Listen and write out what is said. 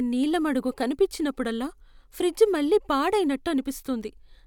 నీళ్ళ మడుగు కనిపించినప్పుడల్లా, ఫ్రిజ్ మళ్ళీ పాడైనట్టు అనిపిస్తుంది.